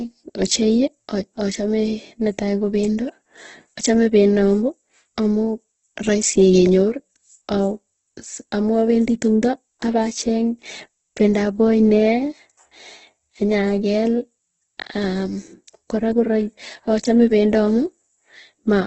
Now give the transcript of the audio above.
ochei, ach achame netai ko pendo. Achame pendo amuu amuu raisii kenyor ah amu awendi tumdo apacheng pendop poinee, kenyakeel aam kora korai achame pendo amuu, ma